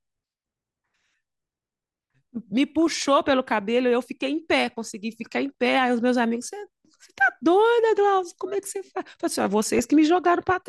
me puxou pelo cabelo, eu fiquei em pé, consegui ficar em pé. Aí os meus amigos, você tá doida, Glaucio? Como é que você faz? Eu falei assim, ah, vocês que me jogaram para